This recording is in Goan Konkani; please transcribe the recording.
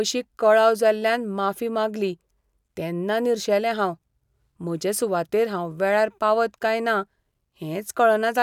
बशीक कळाव जाल्ल्यान माफी मागली तेन्ना निरशेलें हांव. म्हजे सुवातेर हांव वेळार पावत काय ना हेंच कळना